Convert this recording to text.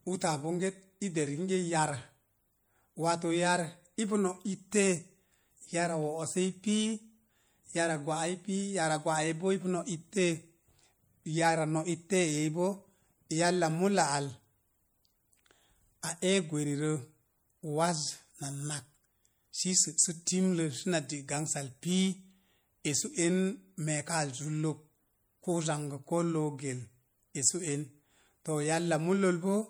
uta bonge inge i der inge yar, too yár ipu nó ittə, ya'ra wo'ossoi i pii yára gwa'ai, yara gwa'eyi bo ipu no'ittə, yara no'ittəə eyi bo. Yalla mul al a ée gwerirə, wáz na nakp sə i sa'su timlə səna dé gangsal pii, esu en me̱e̱ káá zullək ko zangək koo look gəl esu en to yalla mullol bo